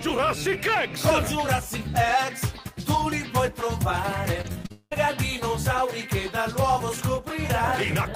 Jurassic Eggs! Con Jurassic Eggs tu li puoi trovare Mega dinosauri che dall'uovo scoprirai In acqua